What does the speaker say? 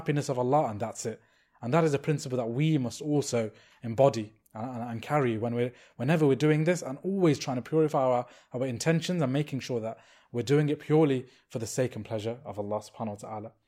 happiness of Allah, and that's it. And that is a principle that we must also embody uh, and, and carry when we're, whenever we're doing this and always trying to purify our, our intentions and making sure that we're doing it purely for the sake and pleasure of Allah subhanahu wa ta'ala.